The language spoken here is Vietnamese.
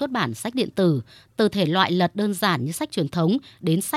xuất bản sách điện tử, từ thể loại lật đơn giản như sách truyền thống đến sách